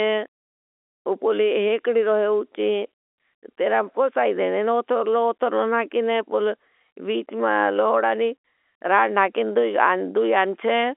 उपूली हेकडी रोहे उची, तेरां फोसाई देने, उतरलो, उतरलो नाकिने, वीच में लोधानी राण नाकिने, दुई अनच्छे,